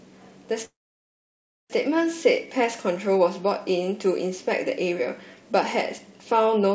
the statement said pest control was brought in to inspect the area but has found no